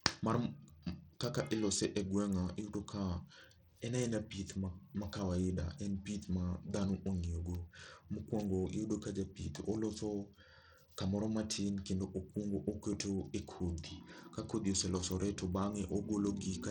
mar kaka ilose e gweng'a iyudo ka en aena pith ma ma kawaida en pith ma dhano ong'iyo go. Mokwongo iyudo ka japith oloso kamoro matin kendo okwongo oketo e kodhi. Ka kodhi oselosore to bang'e ogolo gi